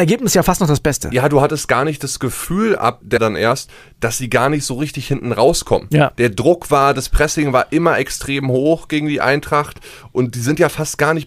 Ergebnis ja fast noch das Beste. Ja, du hattest gar nicht das Gefühl ab der dann erst, dass sie gar nicht so richtig hinten rauskommen. Ja. Der Druck war, das Pressing war immer extrem hoch gegen die Eintracht und die sind ja fast gar nicht